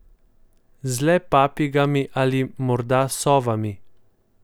Z le papigami ali morda sovami.